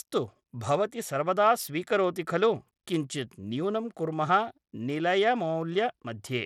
अस्तु भवति सर्वदा स्वीकरोति खलु किञ्चित् न्य़ूनं कुर्मः निलयमौल्य मध्ये